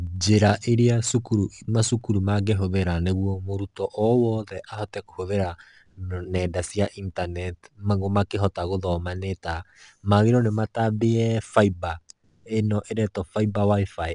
Njĩra irĩa macukuru mangĩhũthĩra nĩgũo mũrutwo o wothe ahote kũhũthira nenda cia internet nĩgũo makĩhote gũthoma nĩ ta, magĩrĩirwo nĩ matambie Faiba, ĩno ĩretwo Faiba WIFI,